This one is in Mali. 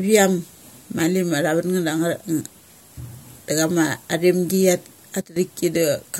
viam mali mathavat ngetha da nga, nga da chama athem gi atha athaithik ki da